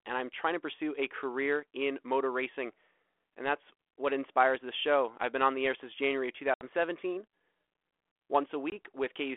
and I'm trying to pursue a career in motor racing. And that's what inspires this show. I've been on the air since January of 2017, once a week with